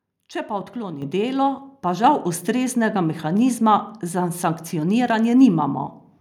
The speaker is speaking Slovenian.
Če pa odkloni delo, pa žal ustreznega mehanizma za sankcioniranje nimamo.